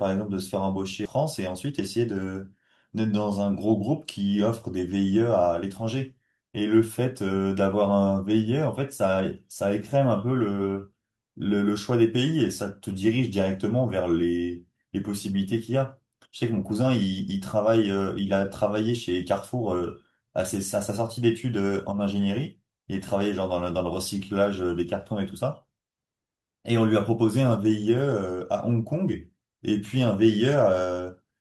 par exemple de se faire embaucher France et ensuite essayer de, d'être dans un gros groupe qui offre des VIE à l'étranger. Et le fait euh, d'avoir un VIE, en fait, ça, ça écrème un peu le, le, le choix des pays et ça te dirige directement vers les, les possibilités qu'il y a. Je sais que mon cousin, il, il travaille, euh, il a travaillé chez Carrefour euh, à, ses- à sa sortie d'études euh, en ingénierie. Il travaillait genre dans le, dans le recyclage euh, des cartons et tout ça. Et on lui a proposé un VIE euh, à Hong Kong et puis un VIE euh,